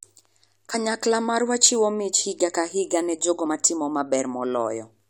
Kanyakla marwa chiwo mich higa ka higa ne jogo matimo maber moloyo.